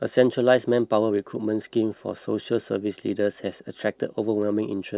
a centralised manpower recruitment scheme for social service leaders has attracted overwhelming interest